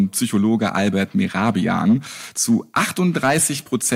Psychologe Albert Mirabian. Zu 38% Prozent